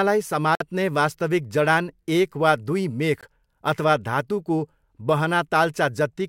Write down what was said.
समात्ने वास्तविक जडान एक वा दुई मेख अथवा धातुको बहनाताल्चा जत्तिकै